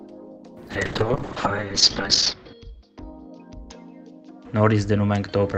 հետո հայ այսպես։ այ Նորից դնում ենք տոպրակի